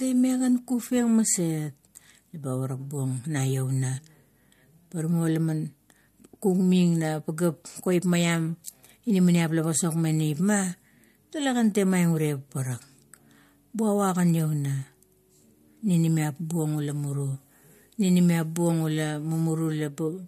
la ime gan kufen maset", ba parak buong na louna. Pa timo la man kukming na pagap kop maiam mala pasok meng neipma, talagen temaieng ure paparak buava gan louna. Ninimiap bung ula murie, ninimiap bung ula mmumuru la ba